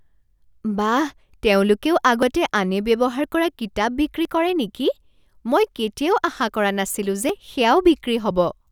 বাহ! তেওঁলোকেও আগতে আনে ব্যৱহাৰ কৰা কিতাপ বিক্ৰী কৰে নেকি? মই কেতিয়াও আশা কৰা নাছিলো যে সেয়াও বিক্ৰী হ'ব।